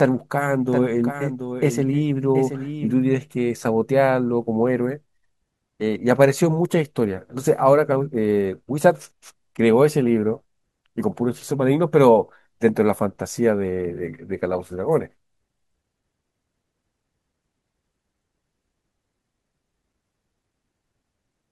buscando el- e- ese libro y tú tienes que sabotearlo como héroe. eh, y apareció muchas historias. Entonces ahora cau- eh, Wizards creó ese libro y con puros hechizos malignos, pero dentro de la fantasía de, de, de Calabozos y Dragones.